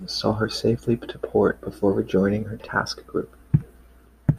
saw her safely to port before rejoining her task group.